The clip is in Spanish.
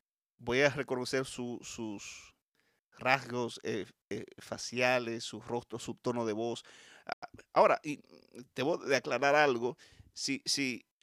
Voy a reconocer sus rasgos eh, eh, faciales, su rostro, su tono de voz. Ah, ahora, y te voy a aclarar algo. si